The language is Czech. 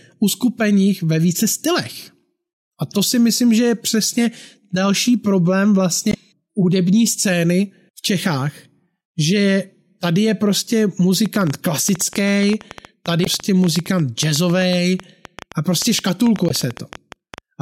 uskupeních, ve více stylech. A to si myslím, že je přesně další problém vlastně hudební scény v Čechách, že tady je prostě muzikant klasický, tady prostě muzikant jazzový a prostě škatulkuje se to.